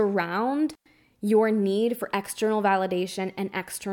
surround your need for external validation and external